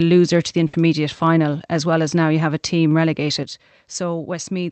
a loser to the intermediate final as well as now you have a team relegated. So Westmeath with new